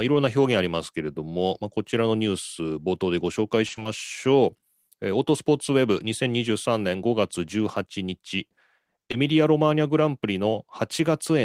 あ、いろんな表現ありますけれども、まあ、こちらのニュース、冒頭でご紹介しましょう。えー、オートスポーツウェブ2023年5月18日、エミリア・ロマーニャグランプリの8月へ